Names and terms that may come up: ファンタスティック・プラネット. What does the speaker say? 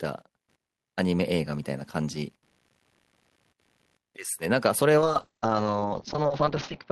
たアニメ映画みたいな感じですね。なんかそれは、あの、そのファンタスティックプ